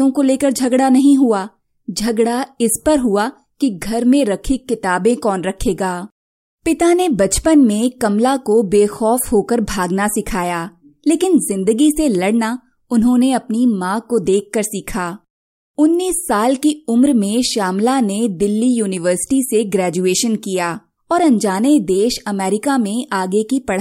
को लेकर झगड़ा नहीं हुआ झगड़ा इस पर हुआ कि घर में रखी किताबें कौन रखेगा पिता ने बचपन में कमला को बेखौफ होकर भागना सिखाया लेकिन जिंदगी से लड़ना उन्होंने अपनी माँ को देखकर सीखा 19 साल की उम्र में श्यामला ने दिल्ली यूनिवर्सिटी से ग्रेजुएशन किया और अनजाने देश अमेरिका में आगे की